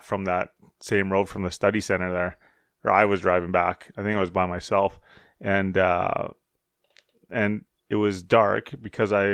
from that same road from the study center there, or I was driving back. I think I was by myself, and uh, and it was dark because I